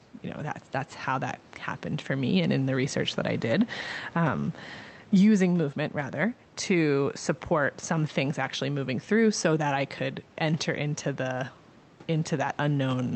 you know that's that's how that happened for me and in the research that I did um, using movement rather to support some things actually moving through so that I could enter into the into that unknown